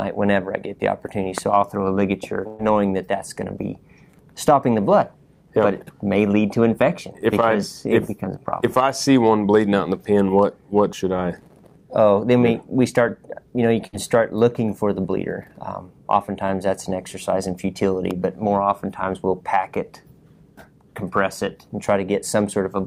night whenever I get the opportunity. So I'll throw a ligature, knowing that that's going to be stopping the blood, yep. but it may lead to infection if because I, it becomes a problem. If I see one bleeding out in the pen, what what should I? Oh, then we, we start, you know, you can start looking for the bleeder. Um, oftentimes that's an exercise in futility, but more oftentimes we'll pack it compress it and try to get some sort of a